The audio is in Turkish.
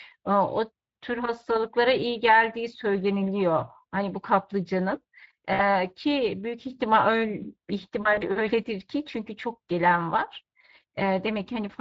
E, o tür hastalıklara iyi geldiği söyleniliyor. Hani bu kaplıcanın E, ki büyük ihtimal öyle, ihtimalle öyledir ki çünkü çok gelen var. E, demek ki hani